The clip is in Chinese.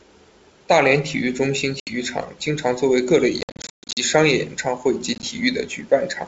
大连体育中心体育场经常作为各类演出及商业演唱会及体育的举办场